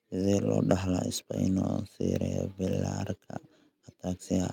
Sidee loo dhaxlaa spinocerebellarka ataxiaka